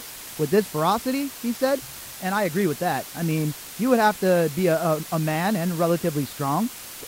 with this ferocity, he said. And I agree with that. I mean, you would have to be a, a, a man and relatively strong,